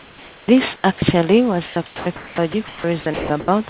This, actually, was the correct logic for reasoning about